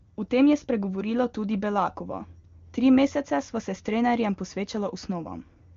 O tem je spregovorila tudi Belakova: "Tri mesece sva se s trenerjem posvečala osnovam.